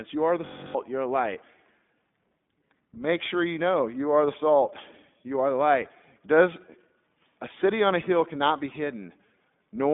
You are the salt. You're light make sure you know you are the salt, you are the light. Does a city on a hill cannot be hidden, nor